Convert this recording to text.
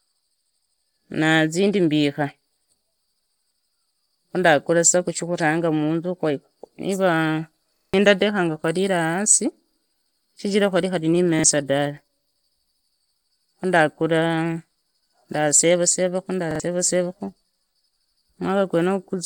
na zindi mbisha khu ndagura shisago shikhuranga munzu, nivaa ndadekhanga kwariria hasi shichira kwari ni mesa dave, khundagura, ndasevasava khu ndasevasava khu mwaka gweneyo guzaa